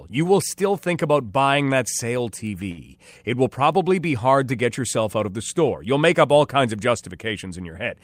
you will still think about buying that sale TV. It will probably be hard to get yourself out of the store. You'll make up all kinds of justifications in your head.